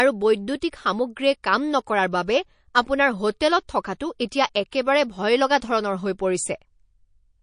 আৰু বৈদ্যুতিক সামগ্ৰীয়ে কাম নকৰাৰ বাবে আপোনাৰ হোটেলত থকাটো এতিয়া একেবাৰে ভয়লগা ধৰণৰ হৈ পৰিছে।